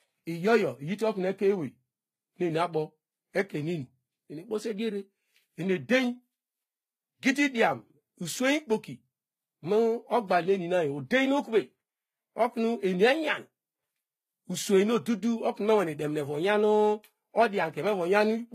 Iyoyo iyite oknu ekeinawey ne eni abo ekeineni eni ebose diere ene dein gididiam uswem ikpoki nu ogbala enina odeinokvey eni enyam uswem nu odudu oknu mevo nyan odianke vo nyan